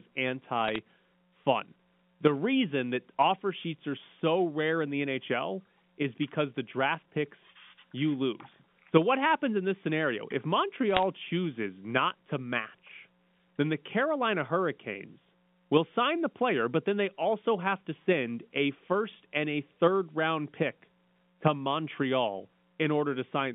is anti fun. The reason that offer sheets are so rare in the NHL is because the draft picks you lose. So, what happens in this scenario? If Montreal chooses not to match, then the Carolina Hurricanes will sign the player, but then they also have to send a first and a third round pick to Montreal in order to sign